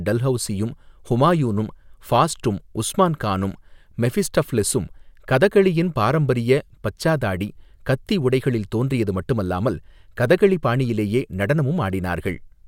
டல்ஹௌசியும், ஹுமாயூனும் ஃபாஸ்ட்டும், உஸ்மான் கானும் மெஃபிஸ்டஃப்லெஸூம், கதகளியின் பாரம்பரிய பச்சா தாடி, கத்தி உடைகளில் தோன்றியது மட்டுமல்லாமல், கதகளி பாணியிலேயே நடனமும் ஆடினார்கள்.